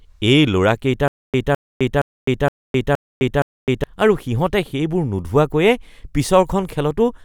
এই ল'ৰাকেইটাৰ আৰু সিহঁতে সেইবোৰ নোধোৱাকৈয়ে পিছৰখন খেলতো